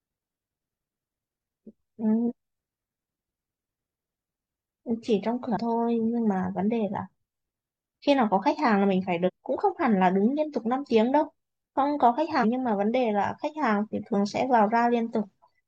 ừ, chỉ trong cửa thôi nhưng mà vấn đề là khi nào có khách hàng là mình phải đứng, cũng không hẳn là đứng liên tục 5 tiếng đâu. Không có khách hàng nhưng mà vấn đề là khách hàng thì thường sẽ vào ra liên tục